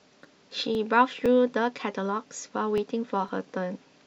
she browsed through the catalogues while waiting for her turn